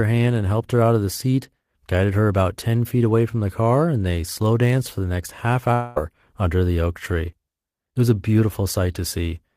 hand and helped her out of the seat, guided her about 10 feet away from the car, and they slow danced for the next half hour under the oak tree. It was a beautiful sight to see.